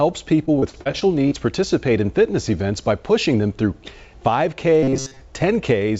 helps people with special needs participate in fitness events by pushing them through 5Ks, 10Ks,